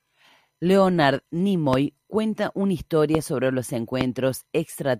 Leonard Nimoy cuenta una historia sobre los encuentros